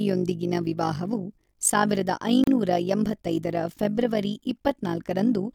ಬಾಯಿಯೊಂದಿಗಿನ ವಿವಾಹವು ಸಾವಿರದ ಐನೂರ ಎಂಬತ್ತೈದರ ಫೆಬ್ರವರಿ ಇಪ್ಪತ್ತ್ನಾಲ್ಕರಂದು